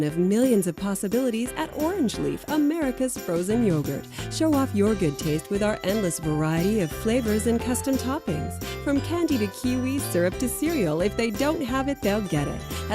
of millions of possibilities at Orange Leaf, America's frozen yogurt. Show off your good taste with our endless variety of flavors and custom toppings. From candy to kiwi, syrup to cereal, if they don't have it, they'll get it.